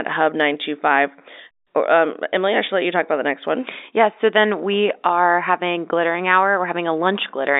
Hub 925 um, Emily, I should let you talk about the next one. Yeah. So then we are having glittering hour. We're having a lunch glittering